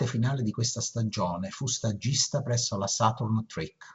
finale di questa stagione fu stagista presso la Saturn-Trek.